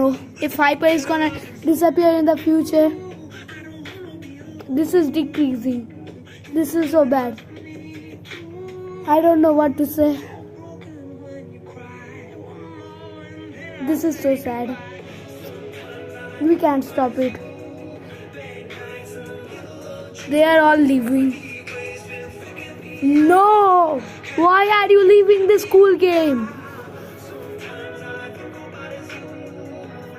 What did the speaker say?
know if Hypper is gonna disappear in the future. This is decreasing. This is so bad. I don't know what to say. This is so sad. We can't stop it. They are all leaving. No! Why are you leaving the school game?